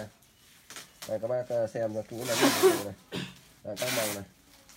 đây các bác à, xem cho kỹ lắm này à, các màu này